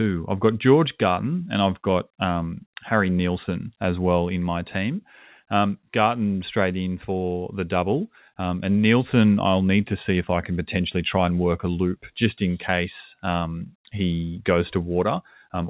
two. I've got George Garton and I've got um, Harry Nielsen as well in my team. Um, Garton straight in for the double, um, and Nielsen, I'll need to see if I can potentially try and work a loop just in case um, he goes to water, um,